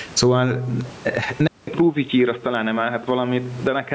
Szóval eh, neki a Pruvik ír, az talán emelhet valamit, de nekem